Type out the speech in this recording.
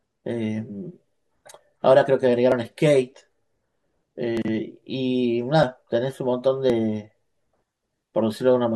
eh, ahora creo que agregaron skate. Y nada, tenés un montón de, por decirlo de una